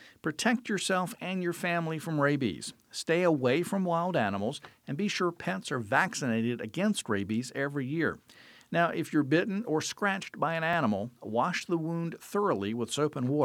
Protect yourself and your family from rabies. Stay away from wild animals and be sure pets are vaccinated against rabies every year. Now, if you're bitten or scratched by an animal, wash the wound thoroughly with soap and water